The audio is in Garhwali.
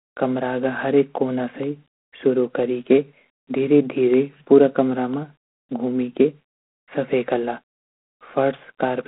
कमरा का हरेक कोणा से शुरू कैरी की धीरे धीरे कमरा मा घूमी की सफाई कला। फर्स कारपेट